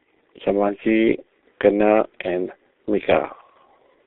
Jehangirr Ketna and Milkha